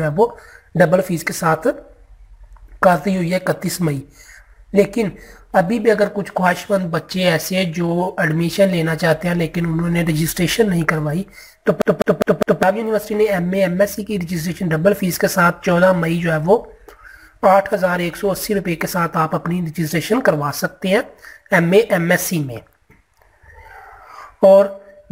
है वो double fees के साथ कर दी हुई है इकतीस मई लेकिन अभी भी अगर कुछ ख्वाहिशमंद बच्चे ऐसे हैं जो एडमिशन लेना चाहते हैं लेकिन उन्होंने रजिस्ट्रेशन नहीं करवाई तो पंजाब यूनिवर्सिटी ने M A M S C की रजिस्ट्रेशन डबल फीस के साथ चौदह मई जो है वो आठ हज़ार एक सौ अस्सी रुपये के साथ आप अपनी रजिस्ट्रेशन करवा सकते हैं M A M S C में और